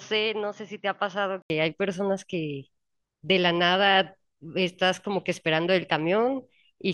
sé, no sé si te ha pasado que hay personas que de la nada estás como que esperando el camión y